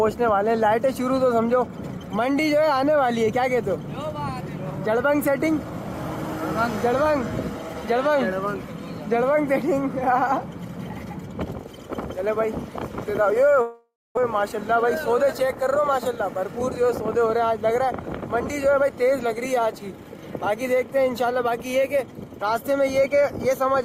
पहुंचने वाले लाइटें शुरू तो समझो मंडी जो है आने वाली है क्या कहते हो जड़बंग सेटिंग जड़बंग जड़बंग जड़बंग सेटिंग चलो भाई ये माशाल्लाह भाई सौदे चेक कर रहा हो माशाल्लाह भरपूर जो है सौदे हो रहे हैं आज लग रहा है मंडी जो है भाई तेज़ लग रही है आज की बाकी देखते हैं इंशाल्लाह बाकी ये कि रास्ते में ये कि ये समझ